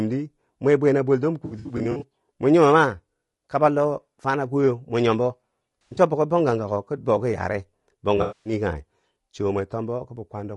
bwimdi mwe bwe na bolto mo kwiu ti ki bwimeu mo nyomom. ma, kabal do fana kwiweu mo nyombo cho boki bongkangkako ki bouki yare, bongkande nii kanghe, cho mwe tombo kibi kwan do